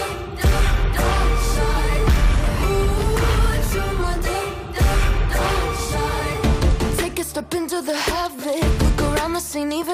To the habit. Look around, this ain't even